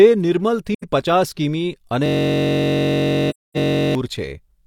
તે નિર્મલથી પચાસ કિમી અને દૂર છે.